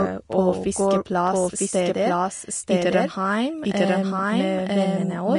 Og går på fiskeplass-steder i Trondheim